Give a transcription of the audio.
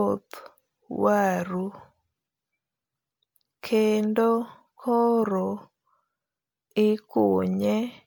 puoth waru. Kendo koro ikunye